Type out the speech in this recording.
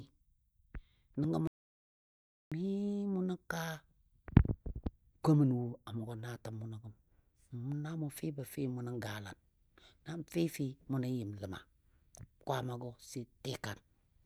nəngɔ mʊ mi mʊ nən kaa komən wo a mʊgɔ naatəm munɔ gəm. Na mʊ fɨbo tɨ mʊnɔ gaalan, nan fɨfɨ mʊnə yɨm ləma. Kwaamagɔ se tɨkan